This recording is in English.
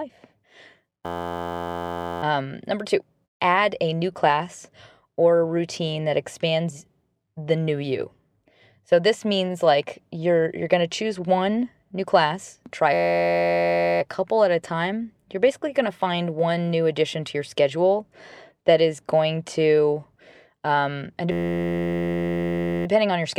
life. Um, number two, add a new class or routine that expands the new you. So this means like you're you're gonna choose one new class, try a couple at a time. You're basically gonna find one new addition to your schedule that is going to, um, and depending on your